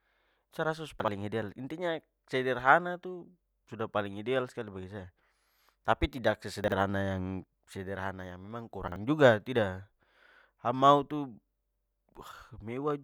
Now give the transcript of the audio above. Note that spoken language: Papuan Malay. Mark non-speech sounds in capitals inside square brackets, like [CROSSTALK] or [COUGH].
Sa rasa su paling ideal, intinya sederhana tu sudah paling ideal skali bagi saya. Tapi tidak sesederhana yang sederhana yang memang kurang juga, tidak! Sa mau tu, [NOISE] mewah